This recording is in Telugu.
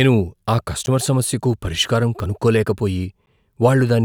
నేను ఆ కస్టమర్ సమస్యకు పరిష్కారం కనుక్కోలేకపోయి, వాళ్ళు